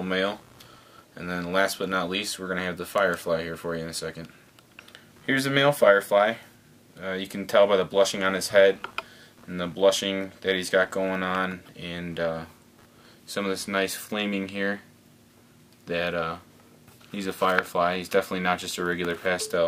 male. And then last but not least, we're going to have the firefly here for you in a second. Here's the male firefly. Uh, you can tell by the blushing on his head and the blushing that he's got going on and uh, some of this nice flaming here that uh, he's a firefly. He's definitely not just a regular pastel.